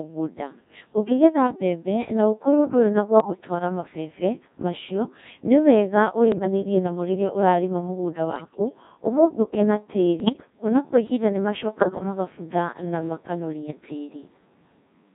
mũgũnda. Ũngĩgetha mbembe, na ũkorũo ndũrĩ na gwa gũtũara mabebe, macio, nĩ wega ũrĩmanĩrie namo rĩrĩa ũrarĩma mũgũnda waku, ũmoimbĩke na tĩri, kuona kwa ihinda nĩ macokaga magabutha na makanoria tĩri.